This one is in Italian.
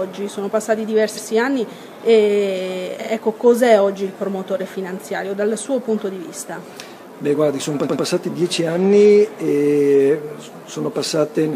oggi, sono passati diversi anni e ecco cos'è oggi il promotore finanziario dal suo punto di vista? Beh, guardi, sono passati dieci anni e sono passate nel